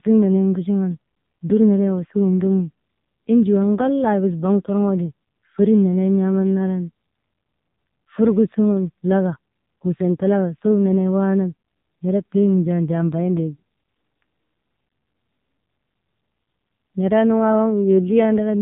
wasik nenek nduchuŋan, dur nenee wasigin ndogun enjii waŋ ŋalaa bes boŋ torŋoo tiŋ, ferin nenee n̰aaman naran furgu suŋun laka wusin talaka sow nenee waanan n̰erek peyin gu jaa ndriyan bayintee ti. N̰eree nu kaa waŋ lolii andaka